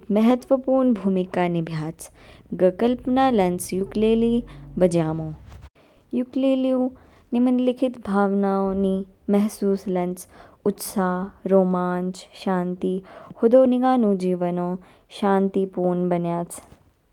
मेहत्वपूर्ण भूमिका नियाच, ग कल्पना लांच, युक्लेली बज्यामो। युक्लेली ऊ निमलिखित भावनाओ नि मेहसूस लांच, उत्साह, रोमांच, शांति। होदो निंगानु जीवनो शांतिपूर्ण बन्याच,